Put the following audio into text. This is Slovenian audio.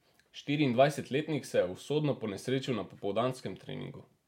Štiriindvajsetletnik se je usodno ponesrečil na popoldanskem treningu.